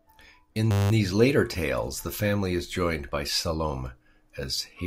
In these later tales the family is joined by Salome as